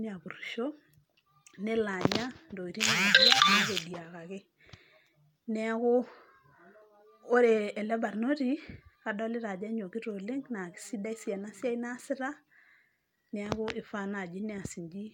apurrisho nelo ntokiting nae natediakaki neeku ore ele barnoti kadolita ajo enyokita oleng naa kisidai sii ena siai naasita niaku ifaa naaji nias inji